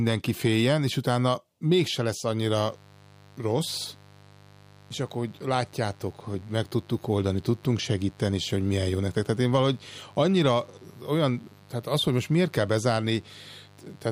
mindenki féljen, és utána mégse lesz annyira rossz, és akkor hogy látjátok, hogy meg tudtuk oldani, tudtunk segíteni, és hogy milyen jó nektek. Tehát én valahogy annyira olyan, tehát az, hogy most miért kell bezárni, tehát